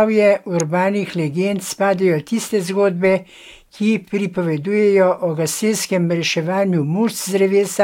urbanih legend spadajo tiste zgodbe, ki pripovedujejo o gasilskem reševanju muc z drevesa,